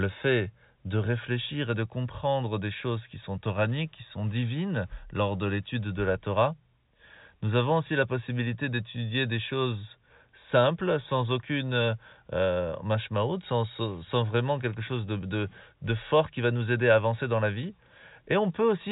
fait de réfléchir et de comprendre des choses qui sont toraniques, qui sont divines lors de l'étude de la Torah. Nous avons aussi la possibilité d'étudier des choses simples, sans aucune euh, sans, vraiment quelque chose de fort qui va nous aider à avancer dans la vie. Et on peut aussi